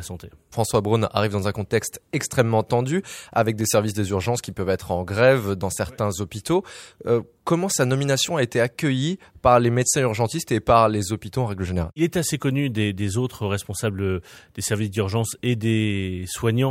Santé. François Braun arrive dans un contexte extrêmement tendu, avec des services des urgences qui peuvent être en grève dans certains hôpitaux. Euh, comment sa nomination a été accueillie par les médecins urgentistes et par les hôpitaux en règle générale. Il est assez connu des, autres responsables des services d'urgence et des soignants